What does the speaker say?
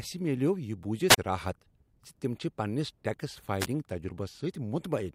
اسہ میلیو یہ بوزِتھ راحت ز تم چھ پننس ٹیکس فائلنگ تجربس سۭتۍ مطمئن۔